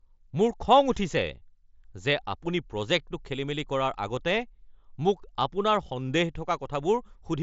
মোৰ খং উঠিছে যে আপুনি প্ৰজেক্টটো খেলিমেলি কৰাৰ আগতে মোক আপোনাৰ সন্দেহ থকা কথাবোৰ